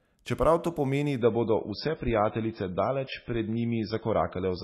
Čeprav to pomeni, da bodo vse prijateljice daleč pred njimi zakorakale v